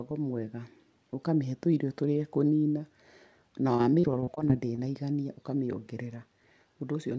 mwega, ũkamĩhe tũirio tũrĩa ĩkũnina na wamĩrora ũkona ndĩnaigania ũkamĩongerera, ũndũ ũcio